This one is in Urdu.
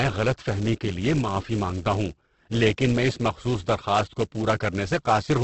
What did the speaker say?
غلط فہمی کے لیے معافی مانگتا ہوں، لیکن میں اس مخصوص درخواست کو پورا کرنے سے قاصر